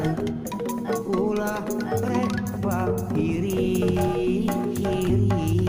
theağıtan